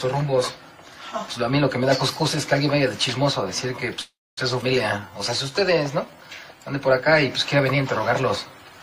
estos rumbos. Pues a mí lo que me da cuscuz es que alguien vaya de chismoso a decir que pues, es su familia. O sea, si ustedes, ¿no? Ande por acá y pues quiera venir a interrogarlos.